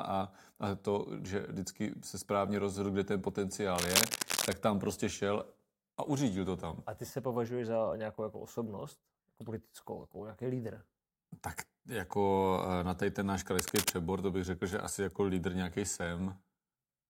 a, a to, že vždycky se správně rozhodl, kde ten potenciál je, tak tam prostě šel a uřídil to tam. A ty se považuješ za nějakou jako osobnost, jako politickou, jako nějaký lídr? Tak jako e, na tady ten náš krajský přebor, to bych řekl, že asi jako lídr nějaký jsem.